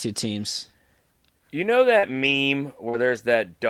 two teams. You know that meme where there's that